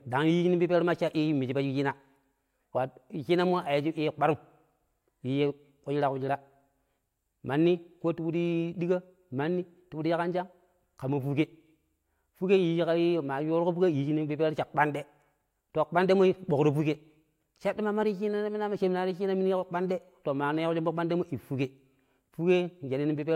ndang yii nong pipeero cha i misba wucuna ciina maa ayiiji kpar'um yiiji kushira - kushira manni ko kushira dika manni ti fudi sha kanjang kamma fuke. Fuke yiiji kai, maa shooruko yiiji nong pipeero cha kpande, to, kpandemo i bokra fuke. Cha dima mara yii ciina niyaa cha minurari yii ciinam i kpande. To maa neeko shombo kpande mo to, i fuke. Fuke nshadi nong pipeero